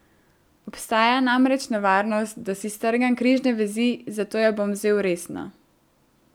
Obstaja namreč nevarnost, da si strgam križne vezi, zato jo bom vzel resno.